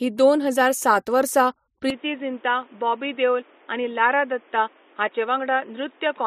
ही दोन हजार सात वर्सा प्रीती जिंता, बॉबी देओल, आनी लारा दत्ता हांचे वांगडा नृत्य